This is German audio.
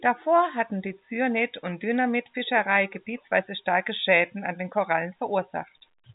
Davor hatten die Cyanid- und Dynamit-Fischerei gebietsweise starke Schäden an den Korallen verursacht.